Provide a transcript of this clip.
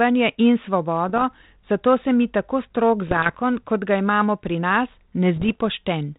gibanje in svobodo, zato se mi tako strog zakon, kot ga imamo pri nas, ne zdi pošten.